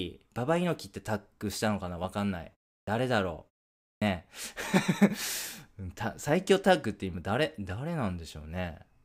ババノキってタッグしたのかなわかんない。誰だろね。最強タッグって今誰、誰なんでしょうね。